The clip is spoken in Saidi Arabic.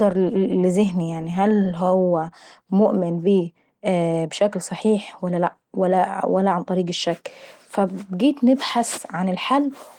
لذهني هل هو مؤمن بيه بشكل صحيح ولا عن طريق الشك؟ فنبحث عن الحل